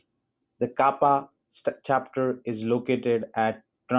The Kappa Chapter is located at